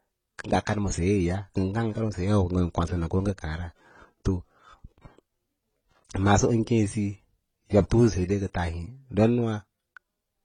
kə ngaa kad ma sayeeya mee ngə konsən ko ngə kaãra, maaso ən keẽ siyi yabtoꞌusu saídai ngə taa hê don wǎ